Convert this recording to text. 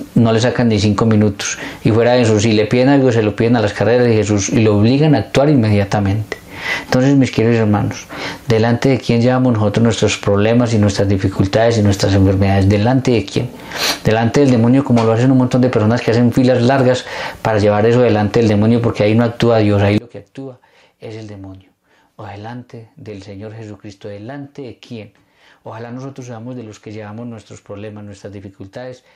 no le sacan ni cinco minutos y fuera de eso, si le piden algo se lo piden a las carreras de Jesús y lo obligan a actuar inmediatamente. Entonces, mis queridos hermanos, delante de quién llevamos nosotros nuestros problemas y nuestras dificultades y nuestras enfermedades, delante de quién, delante del demonio como lo hacen un montón de personas que hacen filas largas para llevar eso delante del demonio porque ahí no actúa Dios, ahí lo que actúa es el demonio o delante del Señor Jesucristo, delante de quién. Ojalá nosotros seamos de los que llevamos nuestros problemas, nuestras dificultades,